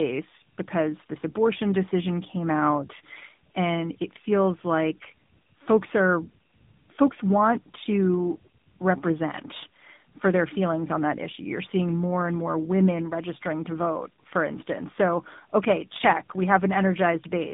base because this abortion decision came out and it feels like folks are folks want to represent for their feelings on that issue. You're seeing more and more women registering to vote, for instance. So, okay, check, we have an energized base.